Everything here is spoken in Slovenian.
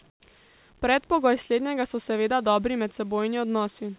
Predpogoj slednjega so seveda dobri medsebojni odnosi.